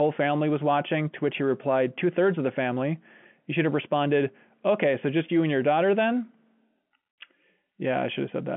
whole family was watching, to which he replied, two thirds of the family. You should have responded, okay, so just you and your daughter then? Yeah, I should have said that.